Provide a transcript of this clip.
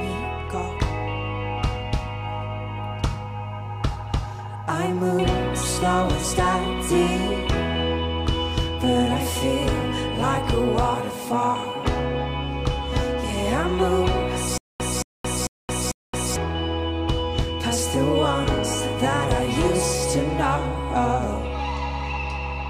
me go. I move slow and steady, but I feel like a waterfall move slow Past the ones that I used to know roll